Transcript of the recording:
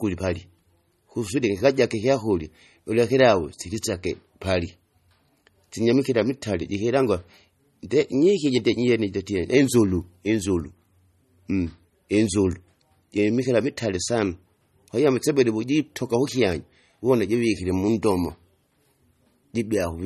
pali, kusudi kikajaki ikyakurya, ulya kilau sikisake pali, sinyamikila mitali jikilangwa, nde nyiki jendie nyie inzuru inzuru, inzuru, jilinimikila mitali sana. Kwahiyo amasebele wujitoka wukyanya, uwona jivikile mundomo, jibea